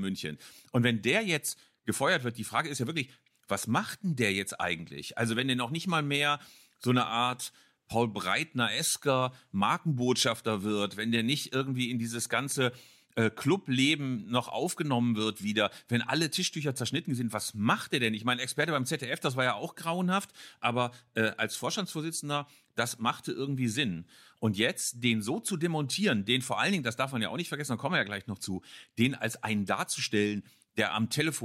München. Und wenn der jetzt gefeuert wird, die Frage ist ja wirklich, was macht denn der jetzt eigentlich? Also wenn der noch nicht mal mehr so eine Art Paul Breitner-esker Markenbotschafter wird, wenn der nicht irgendwie in dieses ganze äh, Clubleben noch aufgenommen wird wieder, wenn alle Tischtücher zerschnitten sind, was macht er denn? Ich meine, Experte beim ZDF, das war ja auch grauenhaft, aber äh, als Vorstandsvorsitzender, das machte irgendwie Sinn. Und jetzt den so zu demontieren, den vor allen Dingen, das darf man ja auch nicht vergessen, da kommen wir ja gleich noch zu, den als einen darzustellen, der am Telefon